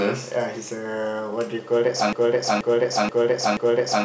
ya he's a what do you call that spoiled